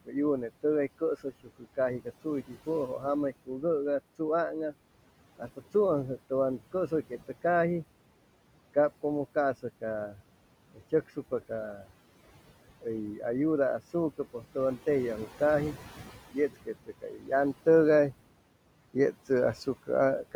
hʉy unetʉgay cʉsʉysʉ caji cay tzujiti pʉjʉ jama hʉy cuqhʉga hasta tzuanjʉc tʉwan cʉsʉyquetʉ caji cap como casa cap hʉy tzʉcsucpa ca hʉy ayuda asucʉ pʉj tʉwan tejiajwʉ caji yechquetʉ cay antʉgay yechʉ asucʉ